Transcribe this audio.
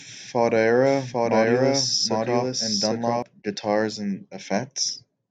Fodera, Modulus, Sukop and Dunlop guitars and effects.